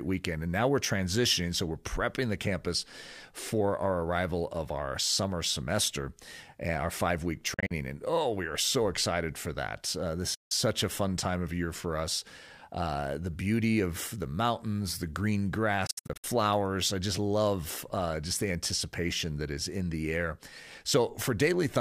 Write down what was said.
weekend! And now we're transitioning, so we're prepping the campus campus for our arrival of our summer semester, uh, our five week training. And oh, we are so excited for that. Uh, this such a fun time of year for us. Uh, the beauty of the mountains, the green grass, the flowers. I just love uh, just the anticipation that is in the air. So for Daily